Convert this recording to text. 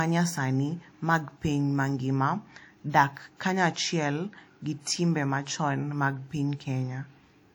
nyasani mag piny mangima dak kanyachiel gi timbe machon mag piny Kenya